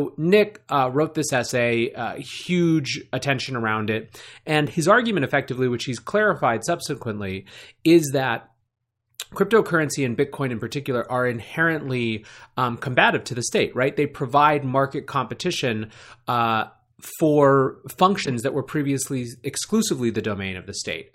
Nick uh, wrote this essay, uh, huge attention around it, and his argument, effectively, which he's clarified subsequently, is that cryptocurrency and Bitcoin in particular are inherently um, combative to the state, right? They provide market competition. Uh, for functions that were previously exclusively the domain of the state,